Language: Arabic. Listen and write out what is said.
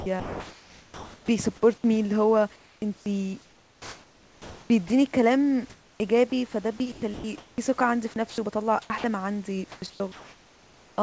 بيسبورت مي اللي هو انتي بيديني كلام ايجابي فده بيخلي في ثقة عندي في نفسي وبطلع احلى ما عندي في الشغل